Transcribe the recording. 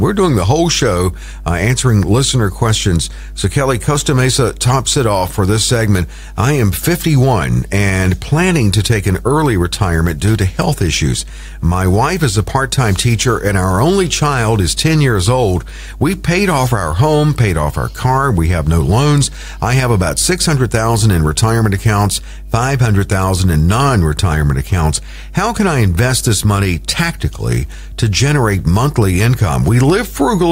we're doing the whole show uh, answering listener questions so, Kelley, Costa Mesa tops it off for this segment. I am 51 and planning to take an early retirement due to health issues. My wife is a part time teacher, and our only child is 10 years old. We paid off our home, paid off our car. We have no loans. I have about 600000 in retirement accounts, 500000 in non retirement accounts. How can I invest this money tactically to generate monthly income. We live frugally